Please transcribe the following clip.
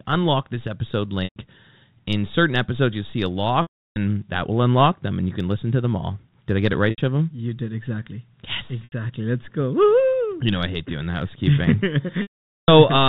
unlock this episode link. In certain episodes, you'll see a lock, and that will unlock them, and you can listen to them all. Did I get it right, Shivam? You did exactly. Yes, exactly. Let's go. Woo-hoo! You know I hate doing the housekeeping. so,